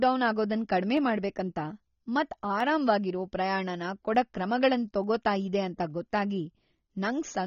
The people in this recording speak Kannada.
ಆಗೋದನ್ ಕಡ್ಮೆ ಮಾಡ್ಬೇಕಂತ , ಮತ್ ಆರಾಮ್ವಾಗಿರೋ ಪ್ರಯಾಣನ ಕೊಡಕ್ ಕ್ರಮಗಳನ್ ತಗೋತಾ ಇದೆ ಅಂತ ಗೊತ್ತಾಗಿ ನಂಗ್